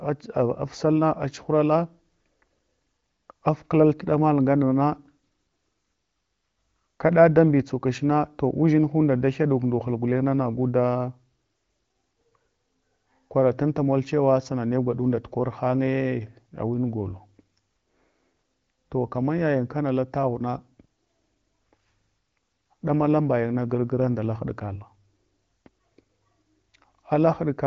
afsafna achu hurala afklal tuɗamal ngana na, kaɗa da mbitsukuchna to udʒinhunda da hye ɗuk nduhud gulen na nagu da kwaratan tumol chewa sanane givaɗunda tukorhanye gwin golo. To kaman yayin kana lataghuna ɗamala mbayina gorgra nda la haɗ kala ala